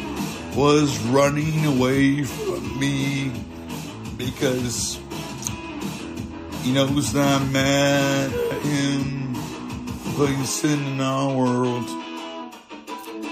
was running away from me because he knows that I'm mad at him putting sin in our world.